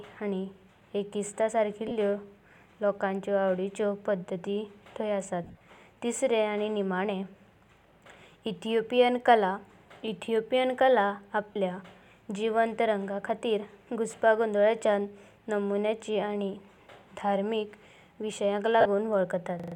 आनी अस्किस्ट सारकिल्यो लोकांचा आवडीचो पद्धति असाता। तिसरे आनी निमणे इथिओपिओन कला इथिओपियाची कला आपल्य जीवंत रंगां खातीर। घुसपागोणलोचो नामुंयांचा आनी धार्मिक विषयांका लागुना वलखाताता।